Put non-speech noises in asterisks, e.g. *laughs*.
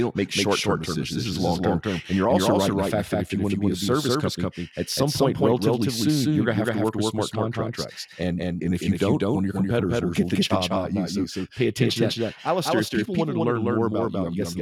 don't make short term decisions. This is long term. And you're also right in the fact that if you want to be a service company, at some point relatively soon, you're going to have to work with smart contracts. And and if you don't, one of your competitors will get the *laughs* job, not you. So pay attention to that. Alistair, if people wanted to learn more about you, I'm